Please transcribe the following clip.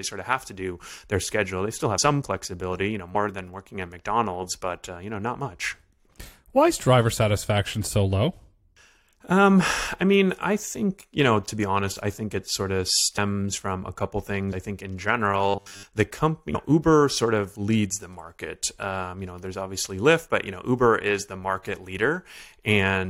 sort of have to do their schedule. They still have some flexibility, you know, more than working at McDonald's, but uh, you know, not much. Why is driver satisfaction so low? Um, I mean, I think, you know, to be honest, I think it sort of stems from a couple things. I think in general, the company, know, Uber sort of leads the market. Um, you know, there's obviously Lyft, but, you know, Uber is the market leader. And